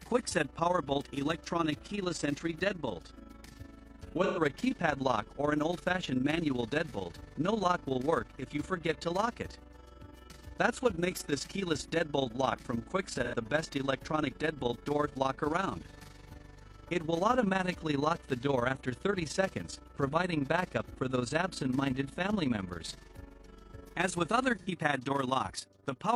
Kwikset Powerbolt Electronic Keyless Entry Deadbolt. Whether a keypad lock or an old-fashioned manual deadbolt, no lock will work if you forget to lock it. That's what makes this keyless deadbolt lock from Kwikset the best electronic deadbolt door lock around. It will automatically lock the door after 30 seconds, providing backup for those absent-minded family members. As with other keypad door locks, the